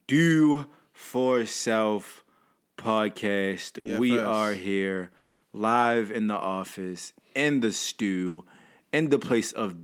Do for Self podcast. we are here live in the office, in the stew, in the place of